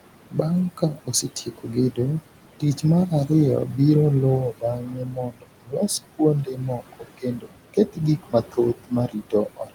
Bang’ ka osetieko gedo, tich mar ariyo biro luwo bang’e mondo olos kuonde moko kendo oket gik mathoth ma rito ot.